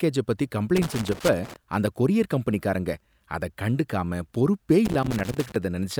பத்தி கம்பளைண்ட் செஞ்சப்ப அந்தக் கொரியர் கம்பெனிக்காரங்க அத கண்டுக்காம, பொறுப்பே இல்லாம நடந்துக்கிட்டத நினைச்சா